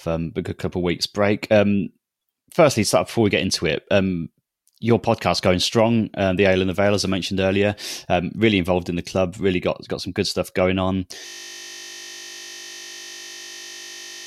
Um, a good couple of weeks break. Um, firstly, start before we get into it. Um, your podcast going strong, um, the Ale and the Vale, as I mentioned earlier. Um, really involved in the club, really got got some good stuff going on. statue.